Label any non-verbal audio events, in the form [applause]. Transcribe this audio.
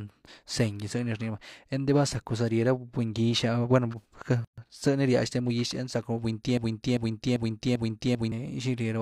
zëny gi, zy ni rny raba, einty val zacku zar ye ra buny gix, bueno [unintelligible] zëh ni ryad xten ra buny gix, einty zacku buny tiem’ah [hesitation] xi rye raba